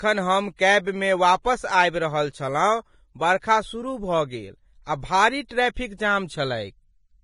हम कैबमे वापस आबि रहल छलहुँ, बरखा शुरू भऽ गेल, आ भारी ट्रैफिक जाम छलैक ।